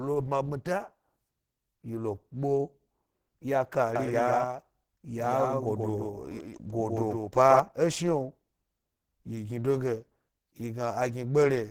lo mapmi ta yi lo pko-ya kari ya good pa e shni’o yi gni do ge yi gna, a gni gbere,